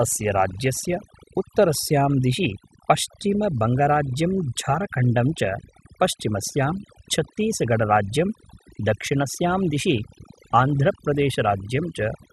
अस्य राज्यस्य उत्तरस्यां दिशि पश्चिमबङ्गराज्यं झारखण्डं च, पश्चिमस्यां छत्तीसगढराज्यं, दक्षिणस्यां दिशि आन्ध्रप्रदेशराज्यं च